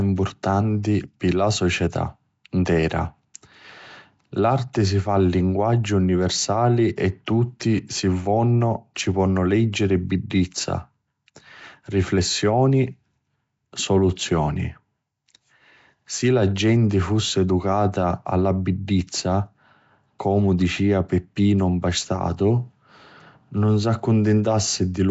mpurtanti pi la società ntera. L'arti si fa linguaggiu univirsali e tutti, si vonnu, ci ponnu leggiri biddizza, riflissioni, soluzioni. Si la genti fussi aducata a la biddizza, comu dicia Peppinu Mpastatu, nun s'accuntintassi di lu